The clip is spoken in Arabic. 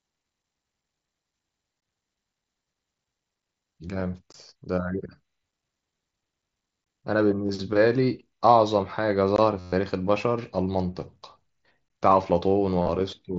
جامد ده انا بالنسبه لي اعظم حاجه ظهرت تاريخ البشر المنطق بتاع افلاطون وارسطو